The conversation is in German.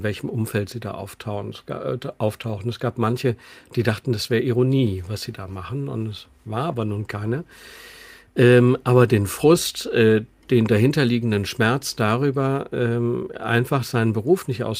welchem Umfeld sie da auftauchen. Äh, auftauchen. Es gab manche, die dachten, das wäre Ironie, was sie da machen, und es war aber nun keine. Ähm, aber den Frust, äh, den dahinterliegenden Schmerz darüber, ähm, einfach seinen Beruf nicht